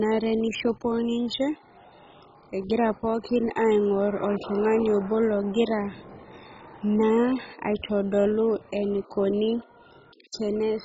neishopo ninche, egira pookin aing'or oltungani obo logira naa aitodolu eneikoni teneasi